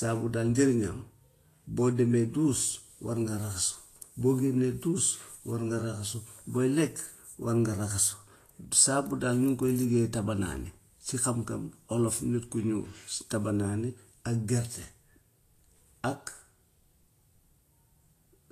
saabu daal njëriñam, boo demee duus war ngaa raxasu, boo génnee duus war nga raxasu, booy lekk war nga raxasu. Saabu daal ñu ngi koy liggéeyee tabanaane si xam-xam olof nit ku ñuul si tabanaane ak gerte ak